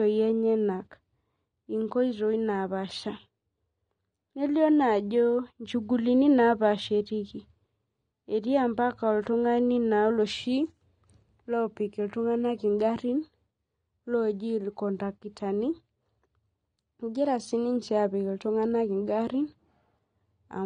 enyenak nelio naa ajo inchugulini napaasha etiiki elio na ltunganak loshi opik ltunganak engari oji irkondaktani egira sinche apik ltunganak ingarin